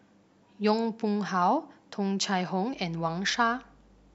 Yong Pung How Tung Chye Hong and Wang Sha